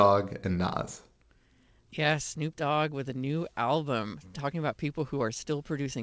Dogg and Nas. Yeah, Snoop Dogg with a new album talking about people who are still producing